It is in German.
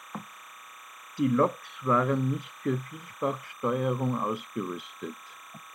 Die Loks waren nicht für Vielfachsteuerung ausgerüstet.